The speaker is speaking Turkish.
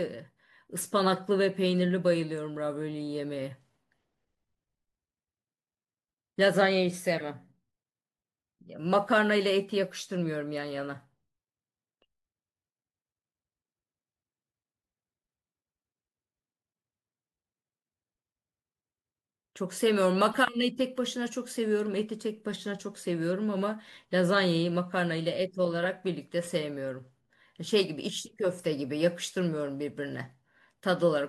de ıspanaklı ve peynirli bayılıyorum ravioli yemeye. Lazanya hiç sevmem. Ya, Makarna ile eti yakıştırmıyorum yan yana. Çok sevmiyorum. Makarnayı tek başına çok seviyorum. Eti tek başına çok seviyorum ama lazanyayı makarna ile et olarak birlikte sevmiyorum. Şey gibi içli köfte gibi yakıştırmıyorum birbirine. Tad olarak.